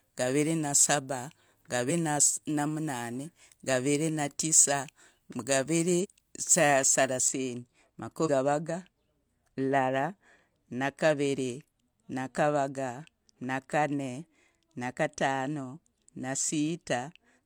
gaviri na saba, makomi gaviri na munane, makomi gaviri na tisa, makomi gavaga, makomi gavaga na lilara, na gaviri,, na gavaga, na gane, na gatano, na sita,